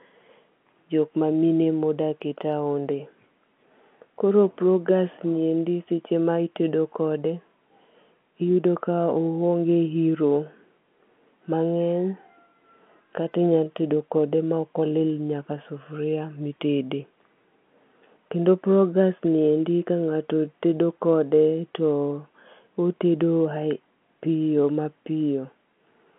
Jok ma mine ma odak e taonde. Koro progas ni endi seche ma itedo kode, iyudo ka oonge iro mangény, kata inya tedo kode ma ok olil nyaka sufria mitede. Kendo progas ni endi ka ngáto tedo kode, to otedo piyo ma piyo.